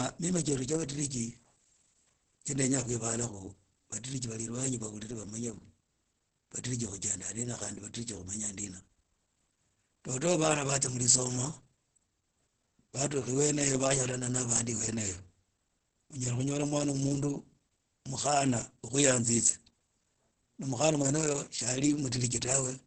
mima jeru jia batirijichandenya khwibara khu batiriji bali elwanyi bahirire bamanye batiriji ba menya ndina dodo bana watsia mrisoma badukha iwene iyo banyolana na bandi iwene iyo unyala khunyola mwna wo mundu mukhana ukhuyansitse na mwana mkhan uyu tsia ali mutiriji tawe